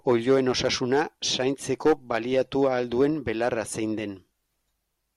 oiloen osasuna zaintzeko baliatu ahal duen belarra zein den.